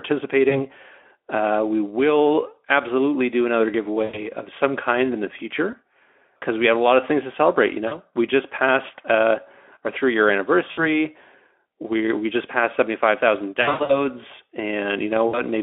participating. Uh, we will absolutely do another giveaway of some kind in the future because we have a lot of things to celebrate. You know, we just passed uh, our three-year anniversary. We we just passed seventy-five thousand downloads, and you know